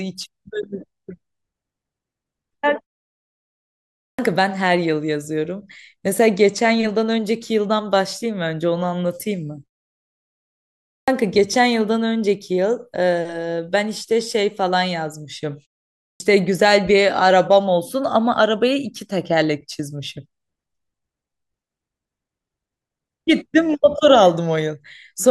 İçim. böyle. Kanka ben her yıl yazıyorum. Mesela geçen yıldan önceki yıldan başlayayım mı önce onu anlatayım mı? Kanka geçen yıldan önceki yıl e, ben işte şey falan yazmışım. İşte güzel bir arabam olsun ama arabaya iki tekerlek çizmişim. Gittim motor aldım o yıl. Sonra